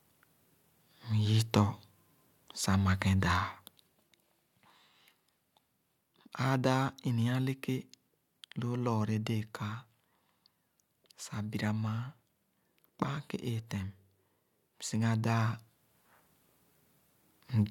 myii tɔ sah makén dãã. M-ãã dãã ini-ii eleke loo lɔɔra déé-kaa, sah bira mããn. kpaa ke-ẽẽ tem, siga-daa,